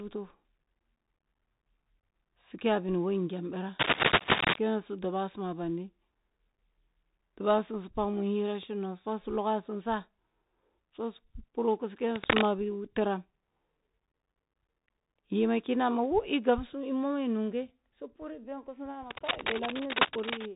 luto su kya bini who ngyam birah, su kene su dobasum a ngyam birah su kene su dobasum a bandi dobasum sa su fwa kya paro magbi tiram, yima kina wu i gabsum i momeh nunghe su puri